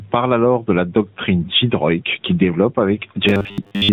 parle alors de la doctrine Giedroyc qu'il développe avec Jerzy